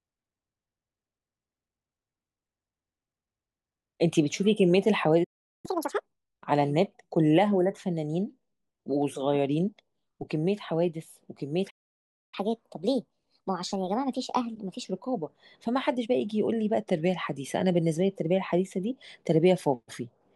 انتي بتشوفي كمية الحوادث اللي بنشوفها على النت كلها ولاد فنانين وصغيرين وكمية حوادث وكمية حاجات طب ليه؟ ما هو عشان يا جماعة ما فيش أهل ما فيش رقابة فما حدش بقى يجي يقول لي بقى التربية الحديثة أنا بالنسبة لي التربية الحديثة دي تربية فوفي